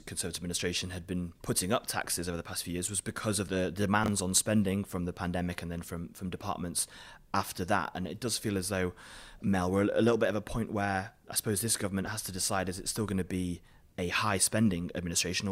Conservative administration had been putting up taxes over the past few years was because of the demands on spending from the pandemic and then from, from departments after that. And it does feel as though, Mel, we're a little bit of a point where I suppose this government has to decide is it still going to be a high spending administration